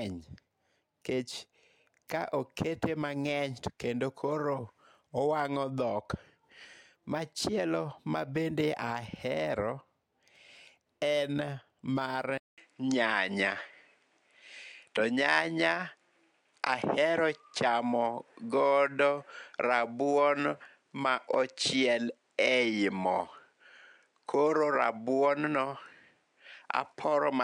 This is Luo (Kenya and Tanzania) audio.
nikech ka okete mang'eny to kendo koro owang'o dhok. Machielo ma bende ahero, en mar nyanya. To nyanya ahero chamo godo rabuon ma ochiel ei mo, koro rabuonno aporo